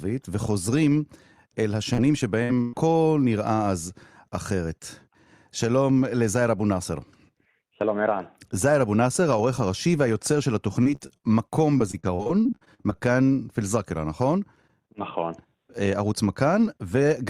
וחוזרים אל השנים שבהם הכל נראה אז אחרת. שלום לזייר אבו נאסר. שלום ערן. זייר אבו נאסר, העורך הראשי והיוצר של התוכנית מקום בזיכרון, מכאן פילזקרה, נכון? נכון. אה, ערוץ מכאן, וגם